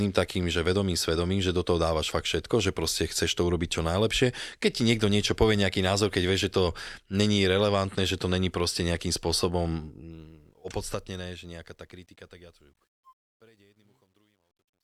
takým, že vedomým svedomím, že do toho dávaš fakt všetko, že proste chceš to urobiť čo najlepšie. Keď ti niekto niečo povie, nejaký názor, keď vieš, že to není relevantné, že to není proste nejakým spôsobom mm, opodstatnené, že nejaká tá kritika, tak ja to, že prejde jedným mm. uchom, druhým a otočím